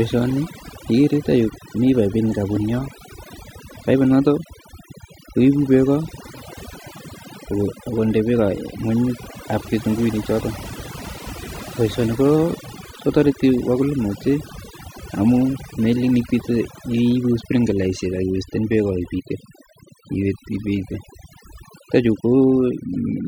Boisioni, mi piput nekabun yon nenotok koibu beek akonde ng'wonyut ab kitunguik .Boisioni ko toreti wakulima amun melen iibu sprinklaisiek ibiten, chu komoboisien